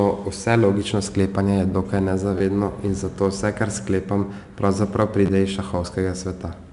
vse logično sklepanje je dokaj nezavedno in zato vse, kar sklepam, pravzaprav pride iz šahovskega sveta.